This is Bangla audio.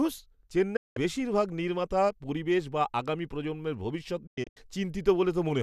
ধুস, চেন্নাইয়ের বেশিরভাগ নির্মাতা পরিবেশ বা আগামী প্রজন্মের ভবিষ্যৎ নিয়ে চিন্তিত বলে তো মনে